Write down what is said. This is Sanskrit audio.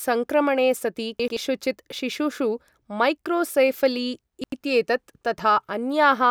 संक्रमणे सति केषुचित् शिशुषु मैक्रोसेऴली इत्येतत् तथा अन्याः